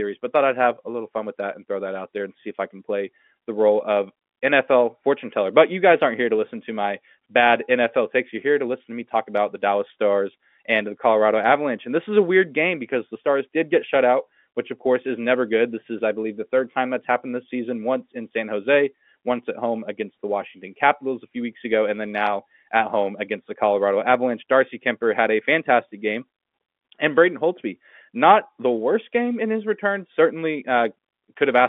theories, but thought I'd have a little fun with that and throw that out there and see if I can play the role of NFL fortune teller. But you guys aren't here to listen to my bad NFL takes. You're here to listen to me talk about the Dallas Stars and the Colorado Avalanche. And this is a weird game because the Stars did get shut out which of course is never good. This is, I believe, the third time that's happened this season once in San Jose, once at home against the Washington Capitals a few weeks ago, and then now at home against the Colorado Avalanche. Darcy Kuemper had a fantastic game. And Braden Holtby, not the worst game in his return, certainly uh, could have asked